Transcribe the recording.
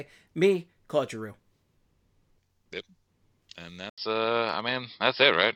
me, Claude Giroux that's uh i mean that's it right